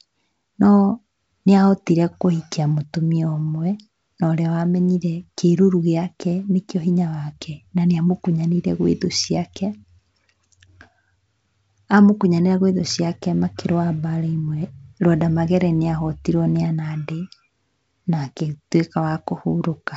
No nĩ ahotire kũhikia mũtumia ũmwe, na ũrĩa wa menyire kĩruru gĩake nĩkĩo hinya wake, na nĩa mũkunyanĩire gwĩ thũ ciake, amũkunyanĩra gwĩ thĩ ciake makĩrũa mbara ĩmwe, Lwanda Magere nĩ ahotirwo nĩ a Nandĩ na agĩtuĩka wa kũhurũka.